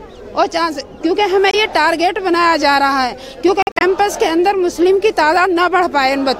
और चांस क्योंकि हमें ये टारगेट बनाया जा रहा है क्योंकि कैंपस के अंदर मुस्लिम की तादाद ना बढ़ पाए इन बच्चों